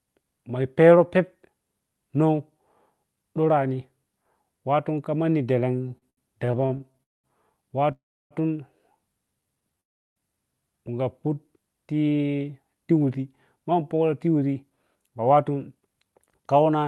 mai pero phep loh perani wattu kha manni delen delen da ben wattum munda putti ti wuʒi ma mu poh ti wuʒi ma wattu khauna